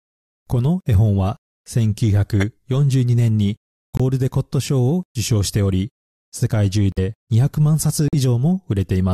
この絵本は1942年にコールデコット賞を受賞しており、世界中で200万冊以上も売れていま